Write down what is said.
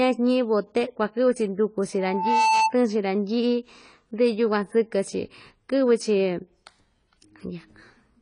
ña iñi'i bote kuakɨ'vɨ‑chi nduku‑chi randyi'i kuatɨɨn‑chi randyi'i ndɨ'ɨ yukuan sɨkɨ‑chi kɨ'vɨ‑chi.